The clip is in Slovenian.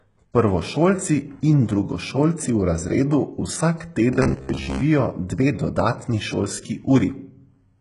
Prvošolci in drugošolci v razredu vsak teden preživijo dve dodatni šolski uri.